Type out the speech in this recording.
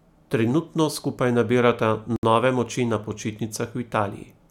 Trenutno skupaj nabirata nove moči na počitnicah v Italiji.